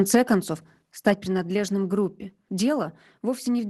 конце концов стать принадлежным группе. Дело вовсе не в